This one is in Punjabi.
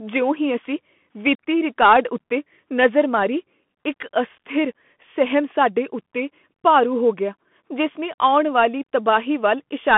ਜਿਉਂ ਹੀ ਅਸੀਂ ਵਿੱਤੀ ਰਿਕਾਰਡ ਉੱਤੇ ਨਜ਼ਰ ਮਾਰੀ, ਇੱਕ ਅਸਥਿਰ ਸਹਿਮ ਸਾਡੇ ਉੱਤੇ ਭਾਰੂ ਹੋ ਗਿਆ, ਜਿਸ ਨੇ ਆਉਣ ਵਾਲੀ ਤਬਾਹੀ ਵੱਲ ਇਸ਼ਾਰਾ